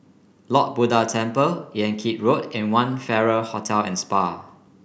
Lord Buddha Temple Yan Kit Road and One Farrer Hotel and Spa